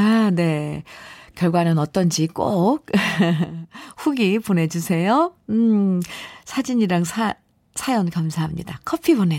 아 네. 결과는 어떤지 꼭 후기 보내주세요. 음, 사진이랑 사, 사연 감사합니다. 커피